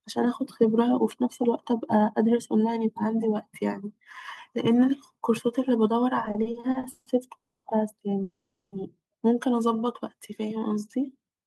عشان اخد خبره وفي نفس الوقت ابقى ادرس اونلاين يبقى عندي وقت يعني لان الكورسات اللي بدور عليها سيفت فاست يعني ممكن اظبط وقتي فاهم قصدي